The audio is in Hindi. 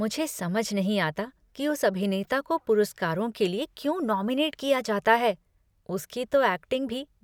मुझे समझ नहीं आता कि उस अभिनेता को पुरस्कारों के लिए क्यों नॉमिनेट किया जाता है। उसकी तो ऐक्टिंग भी